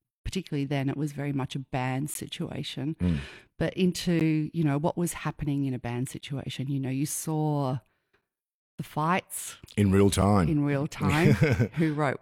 particularly then it was very much a band situation, mm. but into, you know, what was happening in a band situation. You know, you saw the fights in real time. In real time, who wrote